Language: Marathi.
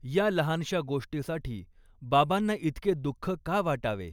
या लहानशा गोष्टीसाठी बाबांना इतके दुःख का वाटावे